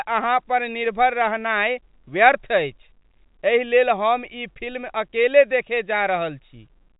अहाँ पर निर्भर रहनाय व्यर्थ अछि, एहि लेल हम ई फिल्म अकेले देखय जा रहल छी।